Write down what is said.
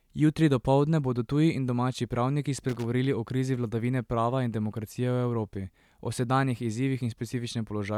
Jutri dopoldne bodo tuji in domači pravniki spregovorili o krizi vladavine prava in demokracije v Evropi, o sedanjih izzivih in specifičnem položaju